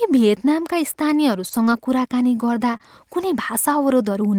भियतनामका स्थानीयहरूसँग कुराकानी गर्दा कुनै भाषा अवरोधहरू